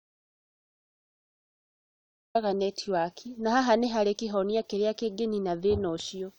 kwaga netiwaki na haha nĩ harĩ kĩhonia kĩrĩa kĩngĩ nina thĩna ũcio.